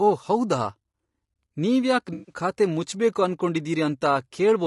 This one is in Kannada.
ಓಹ್ ಹೌದಾ! ನೀವ್ಯಾಕ್ ಖಾತೆ ಮುಚ್ಬೇಕು ಅನ್ಕೊಂಡಿದೀರಿ ಅಂತ ಕೇಳ್ಬೋದಾ